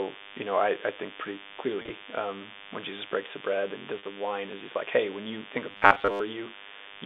you know, I, I think pretty clearly um, when Jesus breaks the bread and does the wine, is he's like, hey, when you think of Passover, you